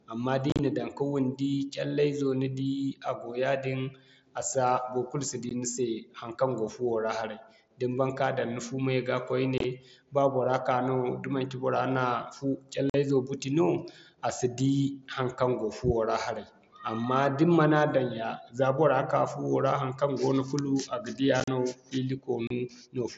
Amma da i na daŋ ka wundi, callaizo ni di, a go yaadin a sa baikulu si di ni se haŋkaŋ go fuwo ra haray. Da ni baŋ ka daŋ ni fu mey ga koyne, ba bora ka no da manci bora na fu callaizo buti no a si di haŋkaŋ go fuwo ra haray. Amma da ni ma na daŋ ya, za bora ka fuwo ra haŋkaŋ goono kulu a ga diya no fili koonu no